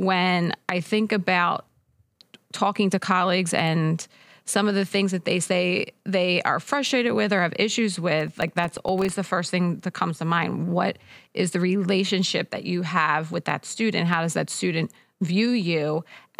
when I think about talking to colleagues and some of the things that they say they are frustrated with or have issues with, like that's always the first thing that comes to mind. What is the relationship that you have with that student? How does that student view you